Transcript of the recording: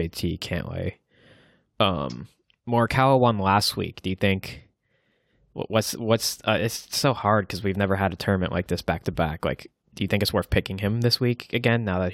JT, Cantlay. Um, Morikawa won last week. Do you think? What's what's uh, it's so hard because we've never had a tournament like this back to back. Like, do you think it's worth picking him this week again? Now that